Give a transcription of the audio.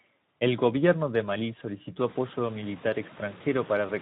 El Gobierno de Malí solicitó apoyo militar extranjero para